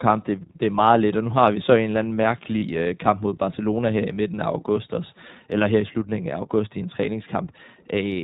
kampe, det, det er meget lidt, og nu har vi så en eller anden mærkelig øh, kamp mod Barcelona her i midten af august også, eller her i slutningen af august i en træningskamp. Øh,